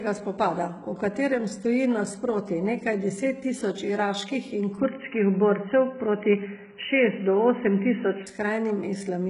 tega spopada, v katerem stoji nasproti nekaj deset tisoč iraških in kurdskih borcev proti šest do osem tisoč skrajnim